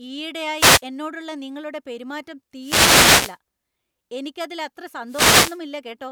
ഈയിടെയായി എന്നോടുള്ള നിങ്ങളുടെ പെരുമാറ്റം തീരെ ശരിയല്ല, എനിക്കതിലത്ര സന്തോഷമൊന്നും ഇല്ല കേട്ടോ.